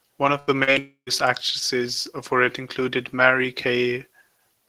One of the main voice actresses for it included Mary Kay